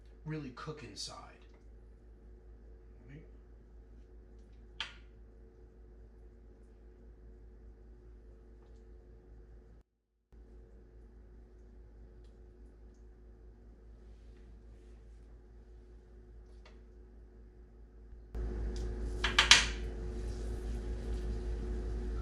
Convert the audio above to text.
really cook inside.